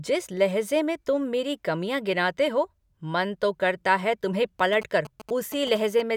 जिस लहज़े में तुम मेरी कमियाँ गिनाते हो, मन तो करता है तुम्हें पलटकर उसी लहज़े में